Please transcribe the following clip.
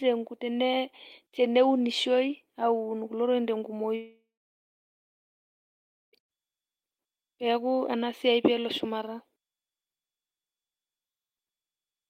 teneunishoi aunu kulo tokitik tenkumoyu peeku ena siaa peelo shumata.